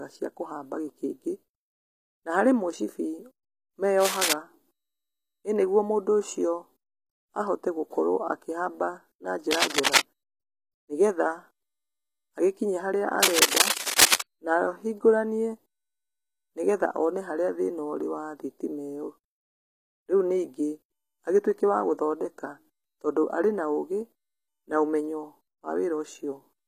cia kũhamba gĩkĩngĩ, na harĩ mwĩcibi meyohaga, ĩ nĩguo mũndũ ũcio ahote gũkorwo akĩhamba na njra njega, nĩgetha agĩkinye harĩa arenda, nahingũranie nĩgetha one harĩa thĩna ũrĩ wa thitima ĩyo, rĩu ningĩ, agĩtuĩke wa gũthondeka tondũ arĩ na ũgĩ, naũmenye wa wĩra ũcio